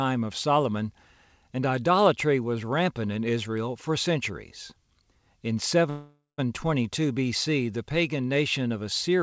time of Solomon, and idolatry was rampant in Israel for centuries. In 722 BC, the pagan nation of Assyria